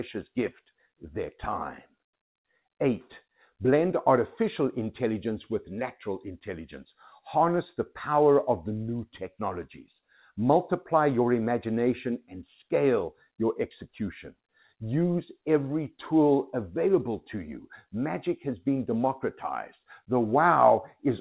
precious gift, their time. Eight, blend artificial intelligence with natural intelligence. Harness the power of the new technologies. Multiply your imagination and scale your execution. Use every tool available to you. Magic has been democratized. The wow is